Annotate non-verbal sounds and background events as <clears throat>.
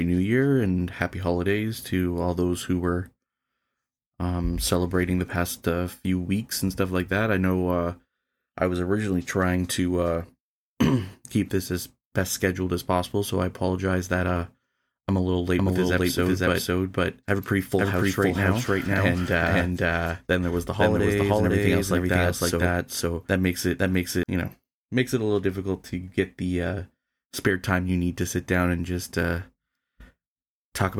New Year and Happy Holidays to all those who were um, celebrating the past uh, few weeks and stuff like that. I know uh, I was originally trying to uh, <clears throat> keep this as best scheduled as possible, so I apologize that uh, I'm a little late with this episode, but I have a pretty full house right now, <laughs> and uh, then there was the holidays and everything else like that. So that makes it, you know, makes it a little difficult to get the uh, spare time you need to sit down and just uh, talk